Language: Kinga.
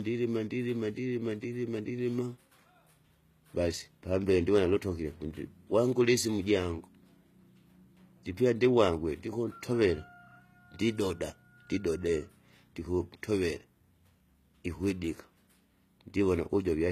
ndilima ndilima ndilima ndilima ndilima basi pambe ndivona nutokire kundi wangure isimu, ndikendi wangu iti tikuntovera ndidoda ndidode ndikuntovere, ikwidika ndivona ukujo